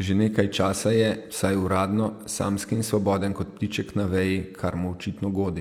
Že nekaj časa je, vsaj uradno, samski in svoboden kot ptiček na veji, kar mu očitno godi.